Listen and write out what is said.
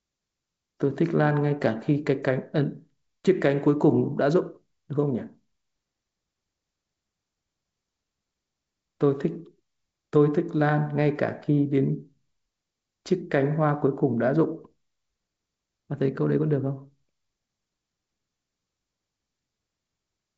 Tôi thích Lan ngay cả khi cái cánh ấn chiếc cánh cuối cùng đã rụng, đúng không nhỉ? Tôi thích tôi thích Lan ngay cả khi đến chiếc cánh hoa cuối cùng đã rụng. bạn thấy câu đấy có được không?